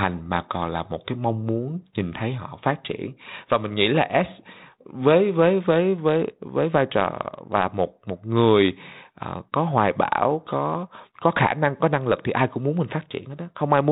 hành mà còn là một cái mong muốn nhìn thấy họ phát triển và mình nghĩ là s với với với với với vai trò và một một người uh, có hoài bão có có khả năng có năng lực thì ai cũng muốn mình phát triển hết đó không ai muốn